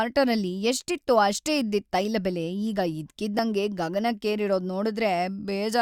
ಕ್ವಾರ್ಟರಲ್ಲಿ ಎಷ್ಟಿತ್ತೋ ಅಷ್ಟೇ ಇದ್ದಿದ್ ತೈಲ ಬೆಲೆ ಈಗ ಇದ್ಕಿದ್ದಂಗೆ ಗಗನಕ್ಕೇರಿರೋದ್‌ ನೋಡುದ್ರೆ